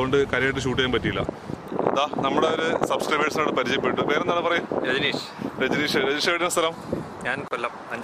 അതുകൊണ്ട് കാര്യമായിട്ട് ഷൂട്ട് ചെയ്യാൻ പറ്റിയില്ല ദാ നമ്മുടെ ഒരു സബ്സ്ക്രൈബേഴ്സിനോട് പരിചയപ്പെട്ടു പേരെന്താണ് പറയുക രജനീഷ് രജനീഷ് രജനീഷ് എവിടെയാണ് സ്ഥലം ഞാൻ കൊല്ലം അഞ്ചൽ